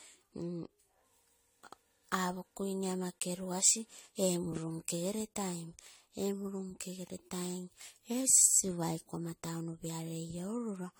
ama kerugasi ee muruu nkee gere taim. Ee muruu nke gere taim ee siwaiku ama taun pialei in